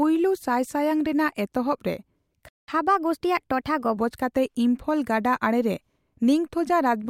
ᱯᱩᱭᱞᱳ ᱥᱟᱭᱥᱟᱭᱟᱝ ᱨᱮᱱᱟᱜ ᱮᱛᱚᱦᱵ ᱨᱮ, ᱠᱷᱟᱵᱟ ᱜᱳᱥᱴᱤᱭᱟᱜ ᱴᱚᱴᱷᱟ ᱜᱚᱵᱚᱡ ᱠᱟᱛᱮ, ᱤᱢᱯᱷᱚᱞ ᱜᱟᱰᱟ ᱟᱲᱮᱨᱮ ᱱᱤᱝᱛᱷᱳᱡᱟ ᱨᱟᱡᱽᱵᱚᱸᱥᱚ